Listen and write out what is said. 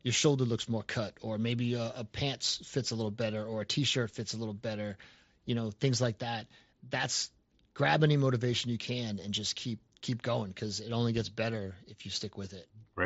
your shoulder looks more cut, or maybe a, a pants fits a little better, or a t-shirt fits a little better, you know things like that. That's grab any motivation you can and just keep keep going because it only gets better if you stick with it. Right